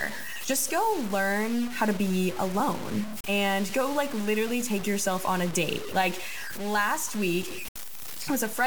Just go learn how to be alone and go like literally take yourself on a date. Like last week, it was a Friday